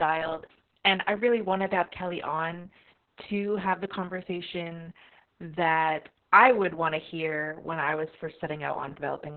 Restyled. And I really wanted to have Kellie on to have the conversation that I would want to hear when I was first setting out on developing